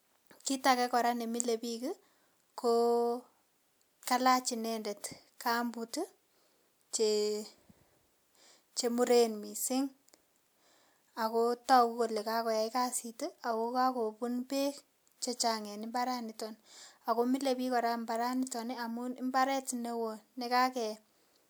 kit age kora ko kalach inendet kambut che muren mising ago togu kole kagoyai kasit ago kagobun beek che chang en mbaranito, ago mile biik kora mbaranito amun mbaret ne woo ne